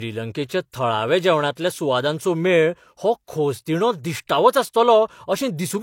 श्रीलंकेच्या थळाव्या जेवणांतल्या सुवादांचो मेळ हो खोसदिणो दिश्टावोच आसतलो अशें दिसूंक